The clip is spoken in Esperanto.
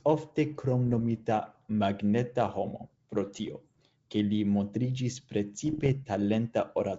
ofte kromnomita "magneta homo" pro tio, ke li montriĝis precipe talenta